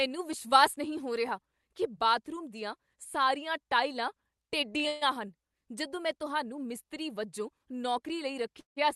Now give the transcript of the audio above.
ਮੈਨੂੰ ਵਿਸ਼ਵਾਸ ਨਹੀਂ ਹੋ ਰਿਹਾ ਕੀ ਬਾਥਰੂਮ ਦੀਆਂ ਸਾਰੀਆਂ ਟਾਇਲਾਂ ਟੇਢੀਆਂ ਹਨ! ਜਦੋਂ ਮੈਂ ਤੁਹਾਨੂੰ ਮਿਸਤਰੀ ਵਜੋਂ ਨੌਕਰੀ ਲਈ ਰੱਖਿਆ